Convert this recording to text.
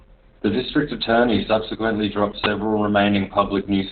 The District Attorney subsequently dropped several remaining public nuisance